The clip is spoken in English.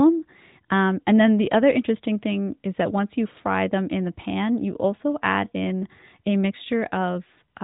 um, and then the other interesting thing is that once you fry them in the pan, you also add in a mixture of